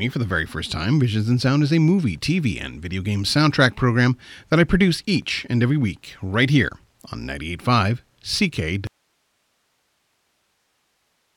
me for the very first time, Visions and Sound is a movie, TV, and video game soundtrack program that I produce each and every week right here on 98.5 CKWR.